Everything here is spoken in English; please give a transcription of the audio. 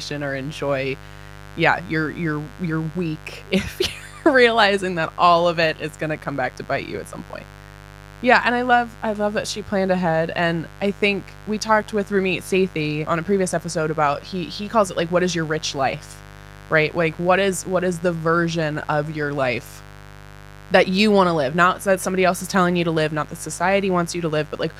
or enjoy, yeah, your your your week if you're realizing that all of it is going to come back to bite you at some point. Yeah, and I love I love that she planned ahead and I think we talked with Ramit Sethi on a previous episode about he he calls it like what is your rich life? Right? Like what is what is the version of your life that you want to live? Not that somebody else is telling you to live, not that society wants you to live, but like